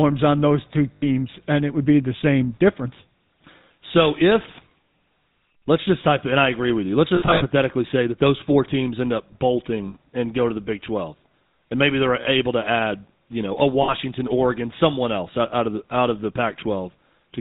on those two teams and it would be the same difference. So if let's just type and I agree with you. Let's just hypothetically say that those four teams end up bolting and go to the Big 12. And maybe they're able to add, you know, a Washington, Oregon, someone else out, out of the out of the Pac 12 to